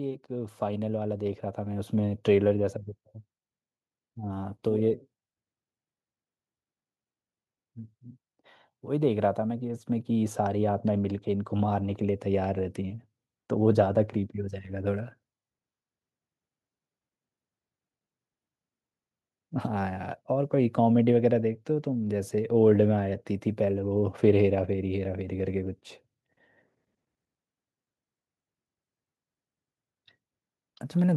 एक फाइनल वाला देख रहा था मैं उसमें ट्रेलर जैसा देखा हाँ तो ये वही देख रहा था मैं कि इसमें कि सारी आत्माएं मिलके इनको मारने के लिए तैयार रहती हैं तो वो ज्यादा क्रीपी हो जाएगा थोड़ा हाँ यार और कोई कॉमेडी वगैरह देखते हो तुम जैसे ओल्ड में आती थी पहले वो फिर हेरा फेरी हेरा फेरी करके कुछ अच्छा मैंने